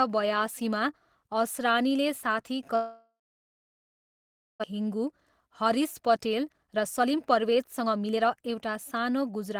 बयासीमा असरानीले साथी हिङ्गू, हरिश पटेल र सलिम परवेजसँग मिलेर एउटा सानो